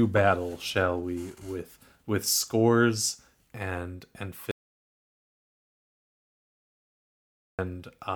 battle, shall we, with with scores and and And